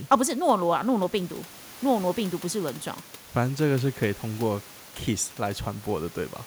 啊，不是诺罗啊，诺罗病毒，诺罗病毒不是轮状。反正这个是可以通过。kiss 来传播的，对吧？